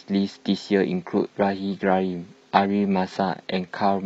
list this year include Rahimah Rahim and Ka